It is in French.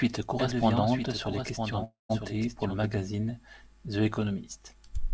Elle devient ensuite correspondante sur les questions de santé pour le magazine The Economist.